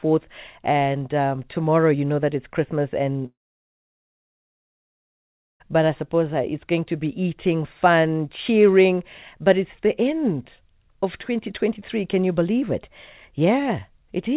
and um, tomorrow you know that it's Christmas, and but I suppose it's going to be eating, fun, cheering. But it's the end of 2023. Can you believe it? Yeah. It